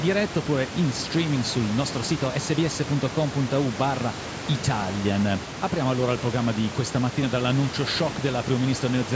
diretta oppure in streaming sul nostro sito sbs.com.au barra Italian. Apriamo allora il programma di questa mattina dall'annuncio shock della primo ministro